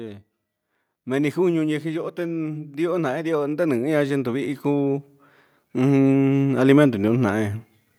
meni juni'ó nachi nrioteé, ndiona ndio najan chendovii dikuu jun alimento nonai.